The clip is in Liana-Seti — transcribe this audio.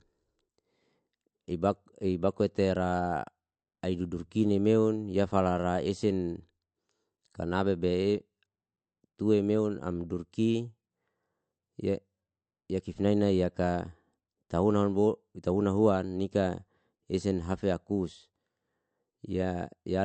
ibak ibako tera aidudur ki nameon yafala ra esin kanabe bei i tue meun amdurki ye yekif nei nai ya ka tawuna nan bo itahunan uan nika esin hafis yakus ya yale